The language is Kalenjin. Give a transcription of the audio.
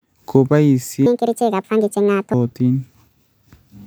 koboisyee kerichekap fangi che ng'atootin